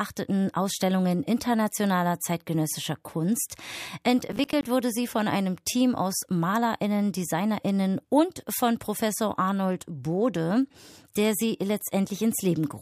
Ausstellungen internationaler zeitgenössischer Kunst. Entwickelt wurde sie von einem Team aus Malerinnen, Designerinnen und von Professor Arnold Bode der sie letztendlich ins Leben